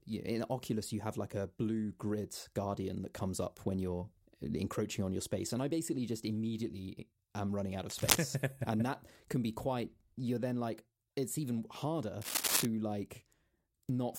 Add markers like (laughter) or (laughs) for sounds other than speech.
in Oculus you have like a blue grid guardian that comes up when you're encroaching on your space, and I basically just immediately am running out of space, (laughs) and that can be quite. You're then like, it's even harder to like not